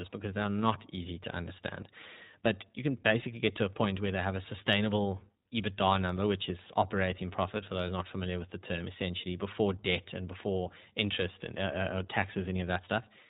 because they are not easy to understand. But you can basically get to a point where they have a sustainable EBITDA number, which is operating profit for those not familiar with the term, essentially before debt and before interest and uh, uh taxes, any of that stuff,